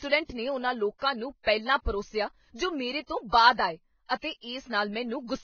restaurant ਨੇ ਉਨ੍ਹਾਂ ਲੋਕਾਂ ਨੂੰ ਪਹਿਲਾਂ ਪਰੋਸਿਆ ਜੋ ਮੇਰੇ ਤੋਂ ਬਾਅਦ ਆਏ ਅਤੇ ਇਸ ਨਾਲ ਮੈਨੂੰ ਗੁੱਸਾ